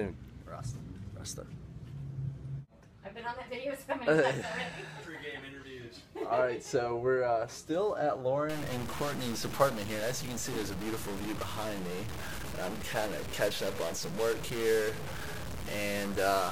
tuned. Rasta. Rasta. I've been on that video so many times already. game interviews. All right, so we're uh, still at Lauren and Courtney's apartment here. And as you can see, there's a beautiful view behind me. And I'm kind of catching up on some work here. And uh,